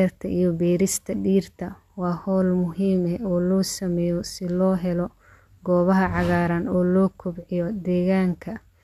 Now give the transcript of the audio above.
beerta iyo beerista dhiirta waa hol muhiim ah oo loo sameyo si loo helo goobaha cagaaran oo loo kobciyo deegaanka.